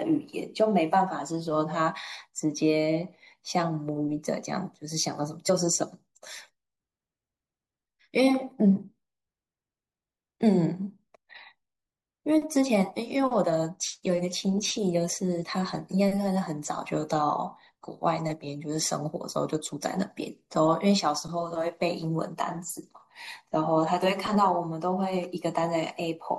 语言，就没办法是说它直接像母语者这样，就是想到什么就是什么，因为嗯嗯。因为之前，因因为我的亲有一个亲戚，就是他很应该算是很早就到国外那边，就是生活的时候就住在那边。然后因为小时候都会背英文单词嘛，然后他都会看到我们都会一个单在 Apple